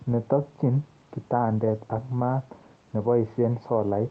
notoknyi kitandet ak maat neboishe solait